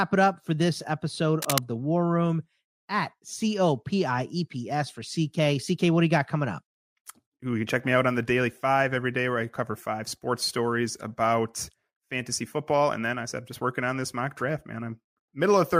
wrap it up for this episode of the War Room at C O P I E P S for CK. CK, what do you got coming up? Ooh, you can check me out on the Daily Five every day, where I cover five sports stories about fantasy football. And then I said, I'm just working on this mock draft, man. I'm middle of third